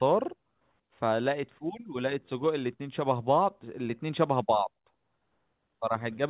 الفطار فلقت فول ولقت سجق الاتنين شبه بعض الاتنين شبه بعض فراحت جابت